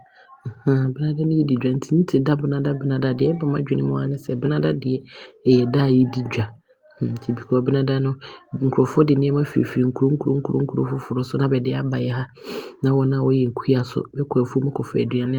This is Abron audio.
ha dwa, benada ne yɛdi dwa nti nte da benada a deɛ ɛba m'adwene mu aa yɛ ne sɛ benada deɛ ɛyɛ da yɛdi dwa nti because benada no nkrɔfoɔ de nneɛma firi firi nkuro nnuro nkuro foforɔ so na bɛde aaba yɛha na wɔn a wɔyɛ kua no nso, bɛkɔ afuom kɔfa nnuane